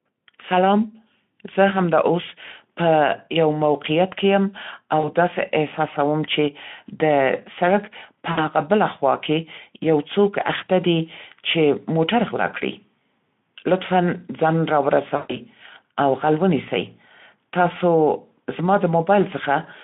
سلام، زه همدا اوس په یو موقعیت کې یم او داسې احساس کوم چې د سړک په هاغه بله خوا کې یو څوک اخته دی چې موټر غلا کړي. لطفا ځان راورسوئ او غل ونیسئ. تاسو زما د موبایل څخه